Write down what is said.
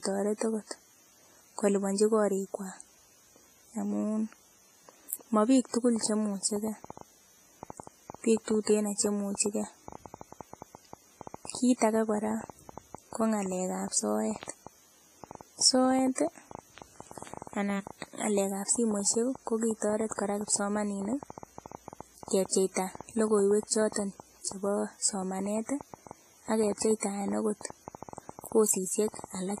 kotoret okot koliponji korik kwak amu mobiik tugul chemuchegee biik tuten chemuchegee kit ake kora ko ng'alek ab soet, soet ih ana ng'alek ab simoisiek ko kitoret kipsomaninik kepcheita lokoiwek choton chebo somanet ih ak kepcheitaen okot kosisiek alak